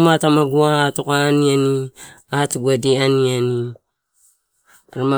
mamata magu atoka aniani atugu adi aniani, are